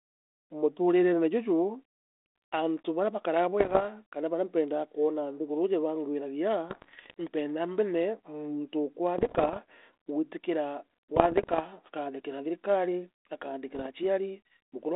Mutuurirene juju, aantu barea bakaraa bwega kana baria mpendaa kwona nthiguru iiji bangwiragia, mpendaa mbene muuntu ukwathika, wiitikira kwathika, akaathikira thirikari, akaathikira aciari, mukuru